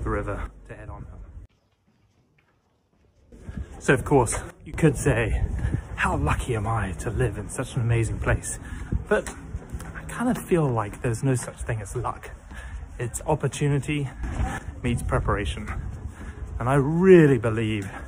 the river to head on home. So of course you could say, how lucky am I to live in such an amazing place? But I kind of feel like there's no such thing as luck. It's opportunity meets preparation. And I really believe